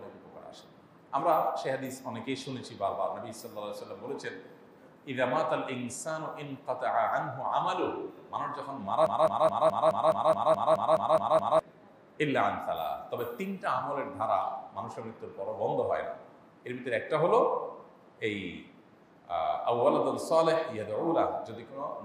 অনেক উপকার আসে আমরা সে অনেকেই শুনেছি বারবার নবী সাল্লা সাল্লাম বলেছেন আল ইনসান মানুষ যখন মারা ইল্লা তবে তিনটা আমলের ধারা মানুষের মৃত্যুর পর বন্ধ হয় না এর ভিতরে একটা হলো এই আউ্লাদ সালেহ ইয়াদ যদি কোনো